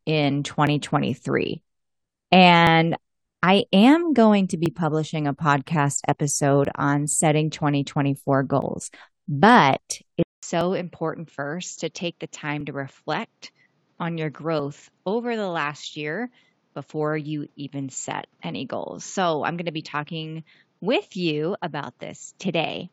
in 2023. And I am going to be publishing a podcast episode on setting 2024 goals, but it's so important first to take the time to reflect on your growth over the last year before you even set any goals. So I'm going to be talking with you about this today.